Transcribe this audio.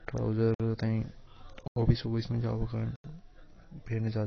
trouser office में जावे तो वह